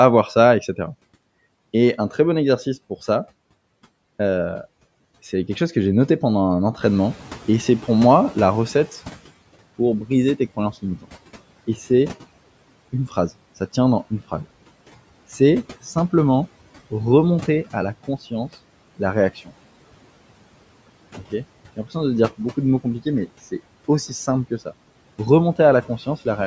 avoir ça, etc. Et un très bon exercice pour ça, euh, c'est quelque chose que j'ai noté pendant un entraînement. Et c'est pour moi la recette pour briser tes croyances limitantes. Et c'est une phrase. Ça tient dans une phrase. C'est simplement remonter à la conscience la réaction. Ok j'ai l'impression de dire beaucoup de mots compliqués, mais c'est aussi simple que ça. Remonter à la conscience la